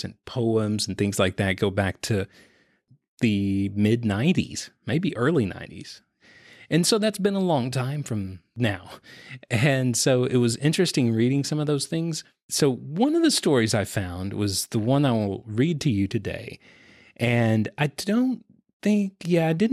and poems and things like that go back to the mid 90s, maybe early 90s. And so that's been a long time from now. And so it was interesting reading some of those things. So one of the stories I found was the one I will read to you today. And I don't think, yeah, I did